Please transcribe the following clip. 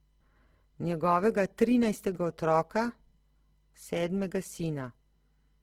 Njegovega trinajstega otroka, sedmega sina.